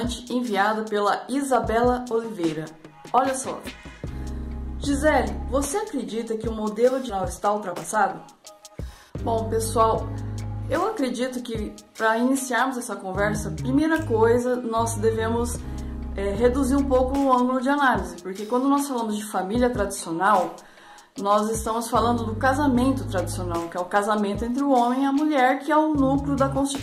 enviada pela Isabela Oliveira. Olha só. Gisele, você acredita que o modelo de está ultrapassado? Bom, pessoal, eu acredito que para iniciarmos essa conversa, primeira coisa nós devemos é, reduzir um pouco o ângulo de análise, porque quando nós falamos de família tradicional, nós estamos falando do casamento tradicional, que é o casamento entre o homem e a mulher, que é o núcleo da constituição